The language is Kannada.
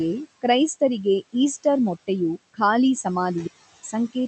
ಕ್ರೈಸ್ತರಿಗೆ ಈಸ್ಟರ್ ಮೊಟ್ಟೆಯು ಖಾಲಿ ಸಮಾಧಿಯ